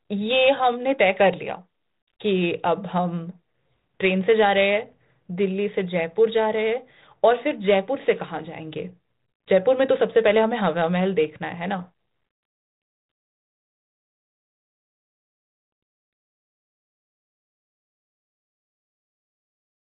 ये हमने तय कर लिया कि अब हम ट्रेन से जा रहे हैं दिल्ली से जयपुर जा रहे हैं और फिर जयपुर से कहाँ जाएंगे जयपुर में तो सबसे पहले हमें हवा महल देखना है है ना